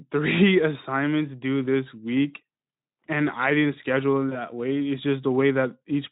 three assignments due this week, and I didn't schedule it that way. It's just the way that each